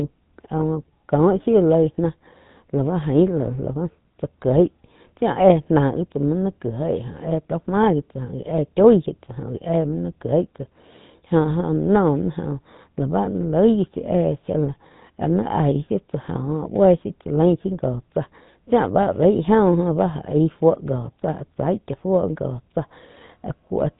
Áh uh ko shiu loi náh la bá ain la bá tsá kieg tsi óh éh náh gi tsá muo ni kieg óh éh tó máh gi tsá bá choig gi tsá, joh-joh no nah lá bá loig gi shiu éh shía lá áh nai aí tsá joh buoi tsá lain zhiu gó tsá thio bá bein óh joh joh aig fuo go tsái chá fuo góh áh cuó